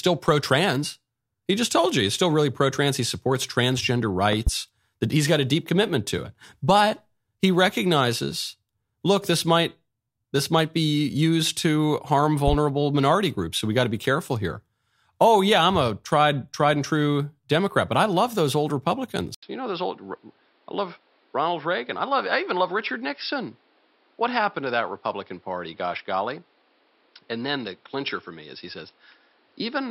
still pro trans. He just told you he's still really pro trans. He supports transgender rights. That he's got a deep commitment to it. But he recognizes, look, this might this might be used to harm vulnerable minority groups. So we got to be careful here. Oh yeah, I'm a tried tried and true Democrat, but I love those old Republicans. You know those old I love Ronald Reagan. I love I even love Richard Nixon. What happened to that Republican Party, gosh golly? And then the clincher for me is he says, even